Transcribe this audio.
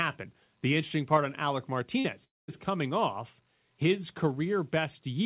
happen. The interesting part on Alec Martinez, is coming off his career best